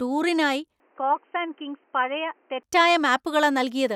ടൂറിനായി Cox and Kings പഴയ, തെറ്റായ മാപ്പുകളാ നൽകിയത്.